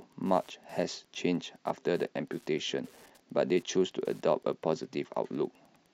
much has changed after the amputation but they choose to adopt A positive outlook